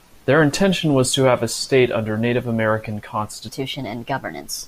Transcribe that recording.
Their intention was to have a state under Native American constitution and governance.